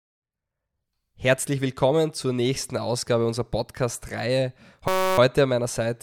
Herzlich willkommen zur nächsten Ausgabe unserer Podcast-Reihe. Heute an meiner Seite